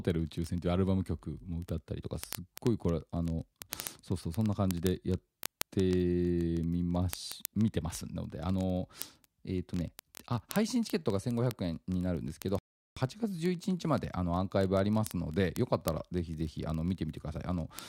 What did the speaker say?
テル宇宙船」というアルバム曲も歌ったりとかすっごいこれあのそうそうそんな感じでやってみまし見てますのであのえっ、ー、とねあ配信チケットが1500円になるんですけど8月11日まであのアーカイブありますのでよかったらぜひぜひあの見てみてくださいあの